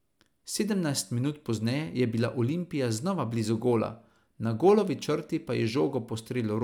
Sedemnajst minut pozneje je bila Olimpija znova blizu gola, na golovi črti pa je žogo po strelu